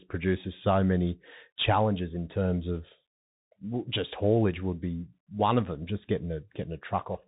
produces so many challenges in terms of just haulage would be one of them. Just getting a getting a truck off